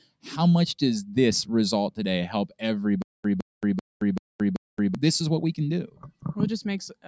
how much does this result today help everybody this is what we can do? Well, it just makes